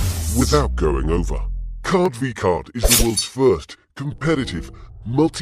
without going over. Card V Card is the world's first competitive